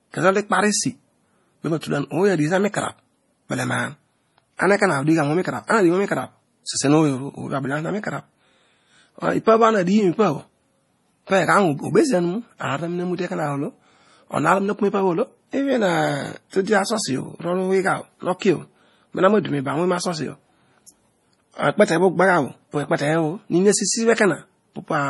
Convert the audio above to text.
kezo kezo ikpa esi pana otulon ooy adighi zina nikan abh beienan ema ekoma odighagha ooy nikarabh ema ekona adigh pooy nikanab sesen ooy obho ooy obho abelenaa zi- a nika abh ipabho ana ha dighi nipabho pe gha po ubeziah upau aar olo taraina dighi obe eko- a oolo onou aar aniunapu nipabbho ekona oolo even aah todia church obho urolughe gha bho, nokio bho neuaha odibi ban ughi na sosiobho ekpete bho ughagha bho po ekpete obho bho aini asi sibha ekona opo po